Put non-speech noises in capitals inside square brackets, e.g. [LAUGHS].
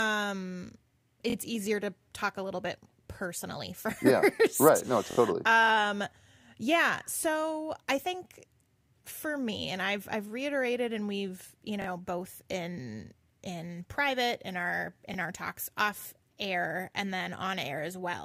um, it's easier to talk a little bit personally [LAUGHS] first. Yeah. Right. No. Totally. Um yeah. So I think for me, and I've I've reiterated, and we've you know both in in private in our in our talks off air and then on air as well